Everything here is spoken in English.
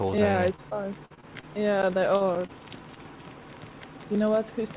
Yeah, anyway. it's fine. Yeah, they are. You know what? Who's